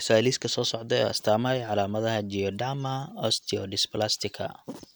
bixisaa liiska soo socda ee astaamaha iyo calaamadaha Geroderma osteodysplastica.